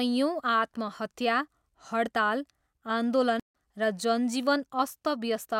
सयौँ आत्महत्या, हडताल, आन्दोलन र जनजीवन अस्तव्यस्त